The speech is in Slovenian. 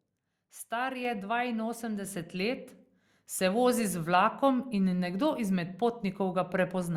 star je dvainosemdeset let, se vozi z vlakom in nekdo izmed potnikov ga prepozna.